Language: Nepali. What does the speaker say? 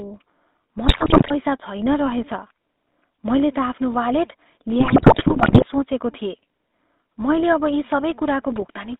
मसँग पैसा छैन रहेछ, मैले त आफ्नो वालेट ल्याएको छु भनी सोचेको थिएँ। मैले अब यी सबै कुराको भुक्तानी